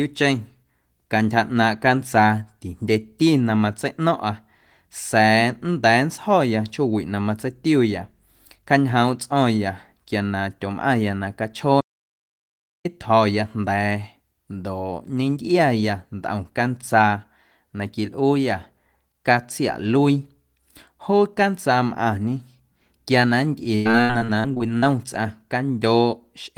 mayuuꞌcheⁿ cantyja ꞌnaaⁿ cantsaa tijndyeti na matseiꞌno̱ⁿꞌa sa̱a̱ nnda̱a̱ nntsjo̱ya chjoowiꞌ na matseitiuya cañjoomꞌ tsꞌo̱ⁿya quia na tyomꞌaⁿya na cachjoondyo̱ ñetjo̱ya jnda̱a̱ ndoꞌ ñentꞌiaya ntꞌom cantsaa na quilꞌuuyâ catsiaꞌluii joo cantsaamꞌaⁿñe quia na nntꞌiaana na nncwinom tsꞌaⁿ candyooꞌ xꞌee